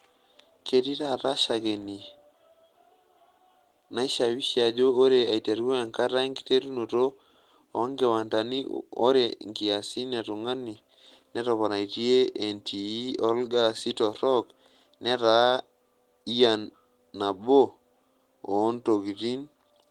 Ketii taata shakeni naishawishi ajo ore aiteru enkata enkiterunoto oonkiwanadani ore nkiasin e tungani netoponaitie entii olgaasi torok netaa ian nabo oontikin